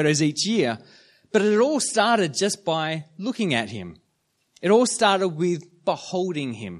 photos each year, but it all started just by looking at him. It all started with beholding him.